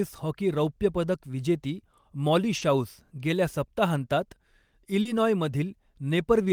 ice hockey रौप्यपदक विजेती Molly शाउस गेल्या सप्ताहांतात इलिनॉयमधील नेपरविले